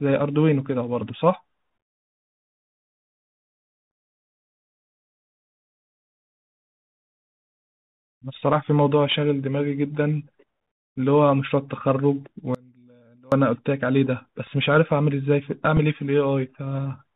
زي اردوينو كده برضو صح بس الصراحه في موضوع شاغل دماغي جدا اللي هو مشروع التخرج انا قلت لك عليه ده بس مش عارف اعمل ازاي في اعمل ايه في الاي اي ف...